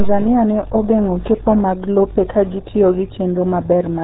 Tanzania ne ogeng'o kepo mag lope ka gitiyo gi chenro maber mar